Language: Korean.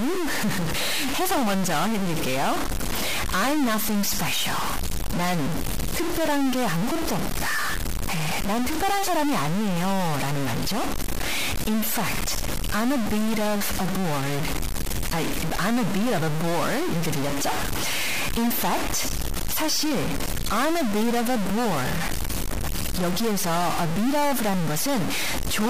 해석 먼저 해드릴게요. I'm nothing special. 난 특별한 게 아무것도 없다. 난 특별한 사람이 아니에요. 라는 말이죠. In fact, I'm a bit of a b o r e d I'm a bit of a bore. 이렇게 들렸죠? In fact, 사실, I'm a bit of a bore. 여기에서 a bit of라는 것은